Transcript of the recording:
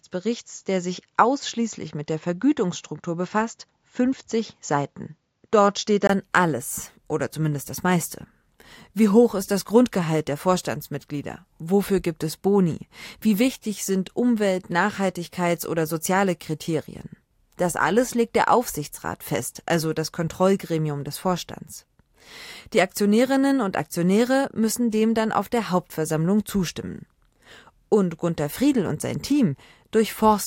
Geschäftsberichts, der sich ausschließlich mit der Vergütungsstruktur befasst, 50 Seiten. Dort steht dann alles, oder zumindest das meiste. Wie hoch ist das Grundgehalt der Vorstandsmitglieder? Wofür gibt es Boni? Wie wichtig sind Umwelt-, Nachhaltigkeits- oder soziale Kriterien? Das alles legt der Aufsichtsrat fest, also das Kontrollgremium des Vorstands. Die Aktionärinnen und Aktionäre müssen dem dann auf der Hauptversammlung zustimmen. Und Gunther Friedel und sein Team durchforsten